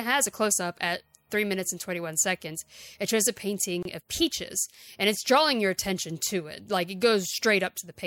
has a close up at three minutes and 21 seconds, it shows a painting of peaches and it's drawing your attention to it. Like it goes straight up to the